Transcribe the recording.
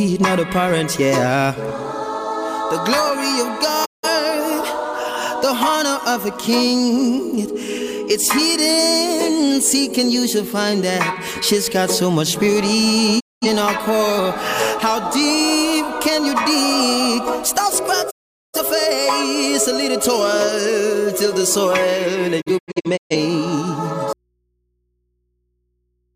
not apparent, yeah. The glory of God, the honor of a king. It's hidden, seek and you shall find that. She's got so much beauty in her core. How deep can you dig? Stop scratching surface, a little toil till the soil, and you'll be amazed.